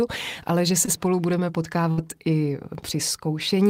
ale že se spolu budeme potkávat i při zkoušení